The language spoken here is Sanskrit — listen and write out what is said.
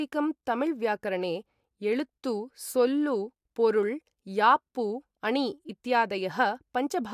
तमिल् व्याकरणे एळुत्तु, सोल्लु, पोरुळ्, याप्पु, अणि इत्यादयः